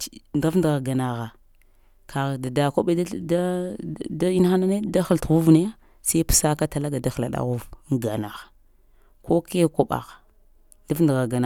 ta ndaf ndgha ganagha kagh dada koɓe da-da inahana ne da-hal tə ghuv na, sai pəsaka talaga da həlaɗa ghuv aŋ ganagh, ko kegh koɓagha ndaf-ndgha ganagh